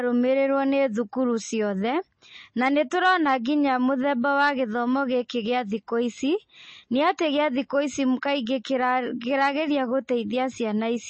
ũrarũmĩrĩrwo nĩ thũkũrũ ciothe, na nĩ tũrona nginya mũthemba ũyũ wa gĩthomo kĩa thikũ ici, nĩ atĩ kĩa thikũ ici kaingĩ kĩra geria gũteithia ciana icio,